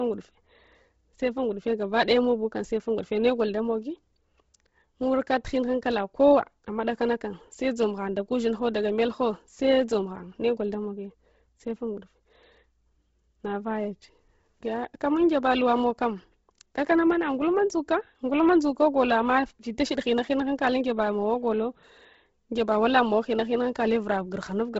ngudufe sepa ngudufe gabaɗayamow bukam sepa nguɗufe negol damogi unwurka tughin hanlrala kowa amma dakanckam sedzom ghang dafa ushingho ndafa melho sedzom ghang negol cde giys lraman gyase mokamde kanams nongulme damogi sefa ngu dufe navayache giya kaman gyabamow kam dakanama na ngulma ndzuka ngulma ndzoko gol amma vitashid ghina ghina hankaf ungyebamow golo geba walamowo ghina ghina hankale vura gurhanun